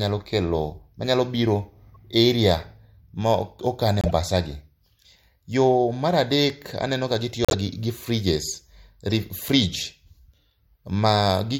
manyalo biro e area mokane ombasagi. Yo mar adek, aneno ka gitiyo ga gi fridges, fridge